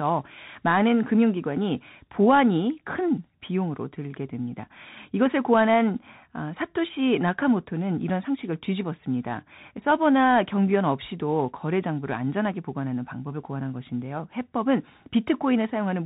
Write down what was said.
그래서 많은 금융기관이 보안이 큰 비용으로 들게 됩니다. 이것을 고안한 아, 사토시 나카모토는 이런 상식을 뒤집었습니다. 서버나 경비원 없이도 거래 장부를 안전하게 보관하는 방법을 고안한 것인데요. 해법은 비트코인을 사용하는